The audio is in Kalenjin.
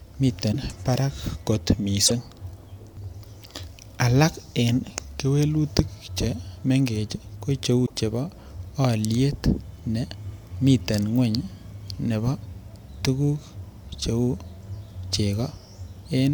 nemiten barak kot mising, alak en kewelutik chemengech ko cheuu chebo oliet nee miten ngweny nebo tukuk cheuu cheko en